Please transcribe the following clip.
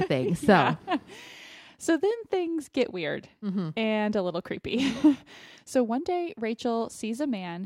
thing. So. Yeah. So then things get weird mm-hmm. and a little creepy. so one day, Rachel sees a man